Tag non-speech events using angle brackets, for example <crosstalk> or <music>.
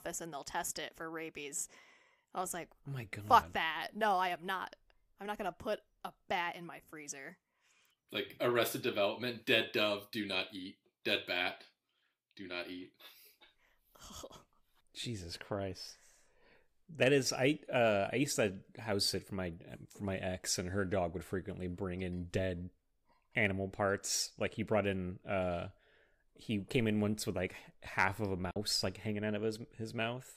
and they'll test it for rabies. I was like, oh my god, fuck that. No, I am not. I'm not gonna put a bat in my freezer. Like Arrested Development, dead dove, do not eat. Dead bat, do not eat. <laughs> Jesus Christ. That is, I uh, I used to house sit for my for my ex, and her dog would frequently bring in dead animal parts. Like he brought in, uh, he came in once with like half of a mouse like hanging out of his his mouth,